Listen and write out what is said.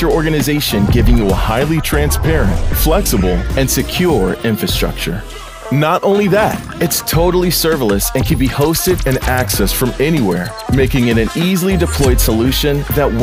your organization, giving you a highly transparent, flexible, and secure infrastructure. Not only that, it's totally serverless and can be hosted and accessed from anywhere, making it an easily deployed solution that